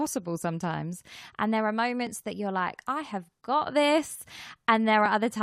impossible sometimes. And there are moments that you're like, I have got this. And there are other